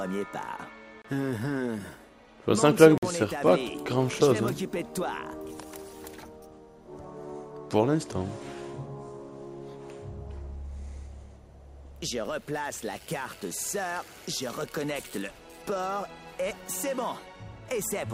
premier pas. Uh-huh. Je ne sert pas grand chose. Hein. Pour l'instant. je replace la carte sœur, je reconnecte le port et c'est bon. Et c'est pour